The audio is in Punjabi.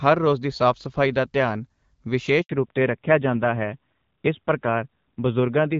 ਹਰ ਰੋਜ਼ ਦੀ ਸਾਫ਼ ਸਫ਼ਾਈ ਦਾ ਧਿਆਨ ਵਿਸ਼ੇਸ਼ ਰੂਪ 'ਤੇ ਰੱਖਿਆ ਜਾਂਦਾ ਹੈ ਇਸ ਪ੍ਰਕਾਰ ਬਜ਼ੁਰਗਾਂ ਦੀ